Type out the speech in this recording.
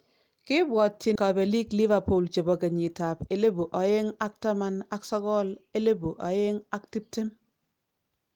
Kebwotyin kobelik Liverpool chibo kenyit ab elebu oeng ak taman ak sokol /elebu oeng ak tiptem